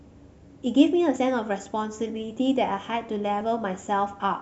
it gave me a sense of responsibility that I had to level myself up